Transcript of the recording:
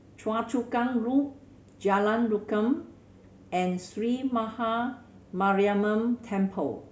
Choa Chu Kang Loop Jalan Rukam and Sree Maha Mariamman Temple